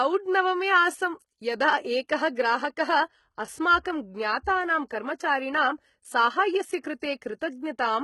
cloud नवमे आसम् यदा एकः ग्राहकः अस्माकं ज्ञातानां कर्मचारिणां साहाय्यस्य कृते कृतज्ञतां